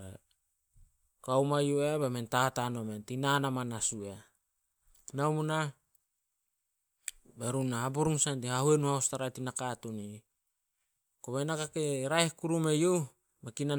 Kao ma yu eh, be men tataan omen, tin naan amanas yu eh. Nao mu nah be run haburung sai din hahuenu in haustarai tin nakatuun i ih. Kobe naka kei raeh kuru meyuh, mei kinan